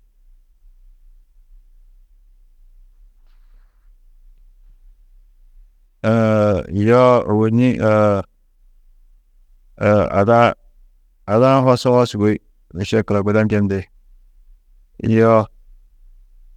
ôwonni ada-ã, ada-ã hosuwo sûgoi mešekila guda njendi, yo